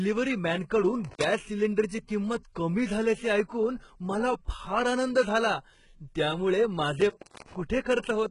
Delivery मॅनकडून gas सिलिंडरची किंमत कमी झाल्याचे ऐकून मला फार आनंद झाला. त्यामुळे माझे कुठे खर्च होत